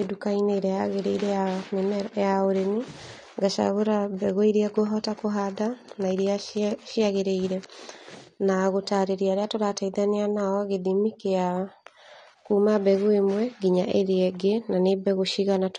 nduka-inĩ ĩrĩa yagĩrĩire ya mĩme ya ũrĩmi, ngacagũra mbegũ iria ngũhota kũhanda na iria cia cia ciagĩrĩire, na gũtarĩria arĩa tũrateithania nao gĩthimi kĩa kuma mbegũ ĩmwe nginya ĩrĩa ĩngĩ, na nĩ mbegũ cigana